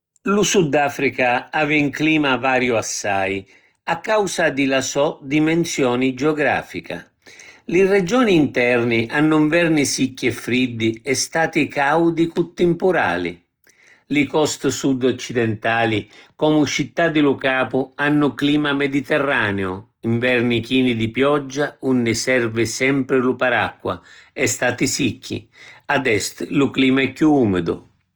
Lu Sudafrica havi ‘n clima variu assai, a causa di la so dimensioni giografica. Li regioni interni hannu nverni sicchi e friddi e stati caudi cu timpurali. Li costi sud-occidintali, comu Città di lu Capu, hannu clima meditirraneu: nverni chini di pioggia unni servi sempri lu paracqua e stati sicchi. A est lu clima è chiù umidu.